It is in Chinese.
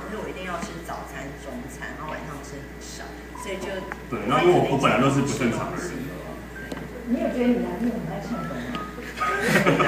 就是我一定要吃早餐、中餐，然后晚上吃很少，所以就对。然后因为我我本来就是不正常的已。你也觉得你男你也蛮成功的。